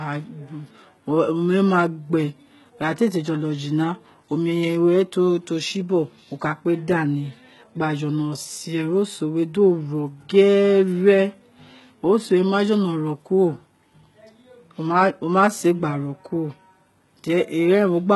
jina omi iee na gbe ira ti eê te jolo jina omi eyen we ti si bogho wa kpe dani gba jolo se eroso we do rọ gere eroso we ma jolo ro kuro wo ma se gba ro kuro teri ira eren wo gba